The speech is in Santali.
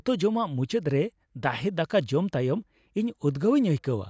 ᱡᱚᱢᱟᱜ ᱢᱩᱪᱟᱹᱫ ᱨᱮ ᱫᱟᱦᱮ ᱫᱟᱠᱟ ᱡᱚᱢ ᱛᱟᱭᱚᱢ ᱤᱧ ᱩᱫᱜᱟᱹᱣᱤᱧ ᱟᱹᱭᱠᱟᱹᱣᱟ ᱾